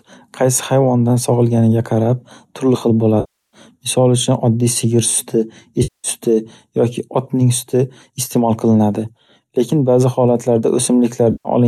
qaysi hayvondan sogʻilganiga qarab turli xil boʻladi, misol uchun oddiy sigir suti, suti, yoki otning suti isteʼmol qilinadi, lekin baʼzi holatlarda o'simliklardan